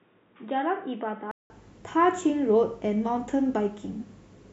Jalan Ibadat Tah Ching Road and Mountain Biking